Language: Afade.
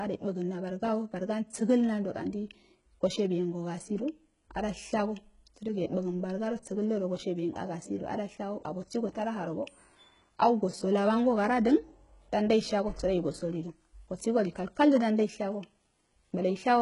a yebugan do borragoa ba ragan bagal nando kandi go shibiyenso gashidu adoul shago sərogh yebugun bawagaro sagaido goshishibi yeugo gasidu adalshaga sa rogi yebugan bararo sagaido goshibuyengo gosido adalshago ka gosi go taraharogo au sogo labutango gara dari dandaishago sarogi go soido gos koi kalkalda dandaishaso wadai shago